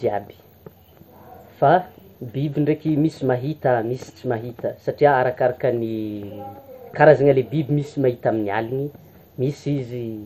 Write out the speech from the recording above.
jiaby, fa biby ndreky misy mahita, misy tsy mahita satria arakaraka ny karazana ilay biby misy tsy mahita amin'ny aliny, misy izy,